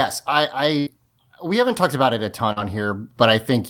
yes, I, I we haven't talked about it a ton on here, but I think